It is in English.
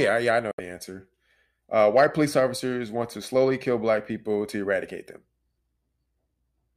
yeah. Yeah. I know the answer. Uh, white police officers want to slowly kill black people to eradicate them.